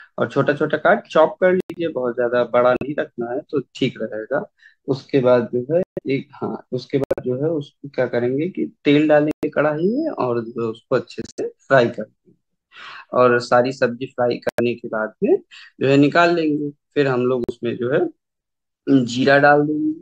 और छोटा छोटा काट चॉप कर लीजिए बहुत ज्यादा बड़ा नहीं रखना है तो ठीक रहेगा उसके बाद जो है एक हाँ उसके बाद जो है उसको क्या करेंगे कि तेल डालेंगे कढ़ाई में और जो उसको अच्छे से फ्राई कर और सारी सब्जी फ्राई करने के बाद में जो है निकाल लेंगे फिर हम लोग उसमें जो है जीरा डाल देंगे